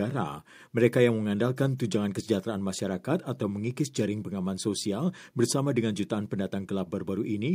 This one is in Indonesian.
negara, mereka yang mengandalkan tunjangan kesejahteraan masyarakat atau mengikis jaring pengaman sosial bersama dengan jutaan pendatang gelap baru-baru ini